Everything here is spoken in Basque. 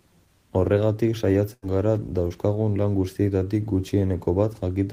Horregatik saiatzen gara dauzkagun lan guztietatik gutxieneko bat jakiten